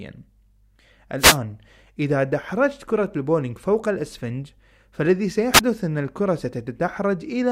الآن إذا دحرجت كرة البولينج فوق الأسفنج فالذي سيحدث أن الكرة ستتدحرج إلى